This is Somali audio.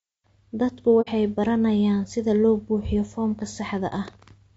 Dadku waxay baranayaan sida loo buuxiyo foomka saxda ah.